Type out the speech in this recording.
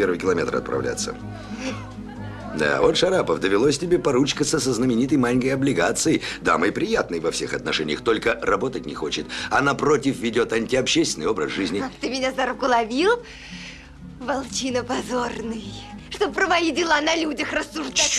километр отправляться. Да, вот, Шарапов, довелось тебе поручкаться со знаменитой маленькой облигацией. Дамой приятной во всех отношениях, только работать не хочет. А напротив ведет антиобщественный образ жизни. Ах, ты меня за руку ловил, волчина позорный. Что про мои дела на людях рассуждать, Чш,